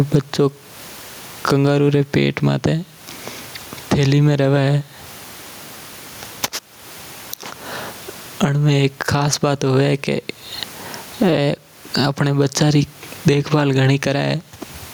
फीट